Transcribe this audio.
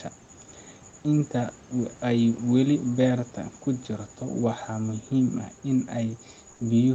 Inta ay weli beerta ku jirto, waxa muhiim ah in aay biyuhu